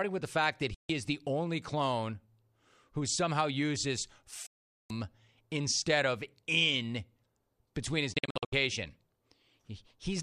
with the fact that is the only clone who somehow uses from instead of in between his name and location. He's